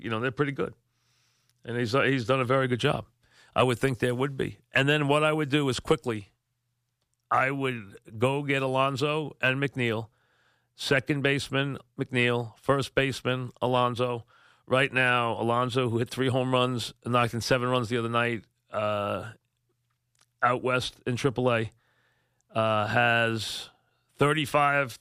you know, they're pretty good, and he's uh, he's done a very good job. I would think there would be. And then what I would do is quickly, I would go get Alonso and McNeil second baseman McNeil, first baseman Alonso. Right now, Alonso, who hit three home runs and knocked in seven runs the other night uh, out west in AAA, uh, has 35,